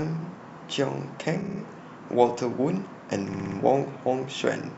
Tan Cheong Kheng Walter Woon and Wong Hong Suen